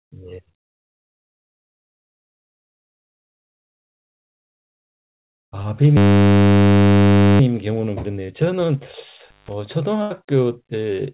예. 아, 비님 경우는 그렇네요. 저는 어, 초등학교 때